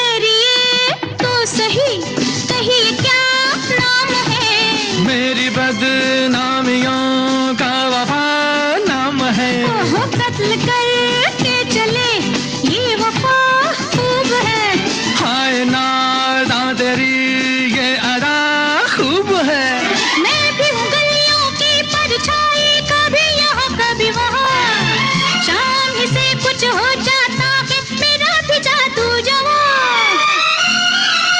कहिए क्या नाम है मेरी बदनामियों का वफा नाम है कत्ल करके चले ये वफा खूब है हाय नादा तेरी ये अदा खूब है मैं गलियों की परछाई कभी यहाँ कभी वहाँ शाम से कुछ हो जाए